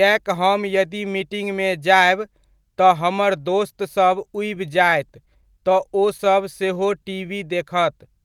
किएक हम यदि मीटिंगमे जायब, तऽ हमर दोस्तसब उबि जायत तऽ ओसभ सेहो टीवी देखत।